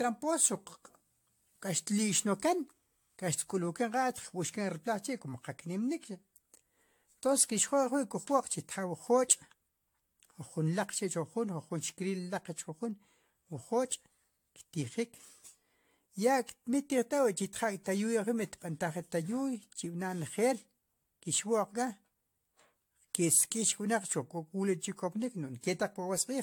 tampos xuq tlixnoken k'axk'lujken ri q'aq xjpuxken rplajk'i komo qaknimni cha' entonces chxjo ajwi kojwoq chitja wu joch' jujun laq chi chijujun xkril laq rech jujun wu joch ktijik ya'k' mi tijtawa chitja' itayuy ajwi mit b'antjik mi tb'ataj re tayuy chib'na' njel chiswoqka ki'sk'ix wn'aq xuk ko ulkchi kopnik nu' nketaq pu wu awasq'ij